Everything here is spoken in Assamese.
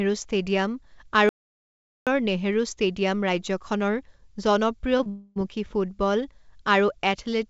ষ্টেডিয়াম আৰু নেহৰু ষ্টেডিয়াম ৰাজ্যখনৰ জনপ্ৰিয় বহুমুখী ফুটবল আৰু এথলেটিকছ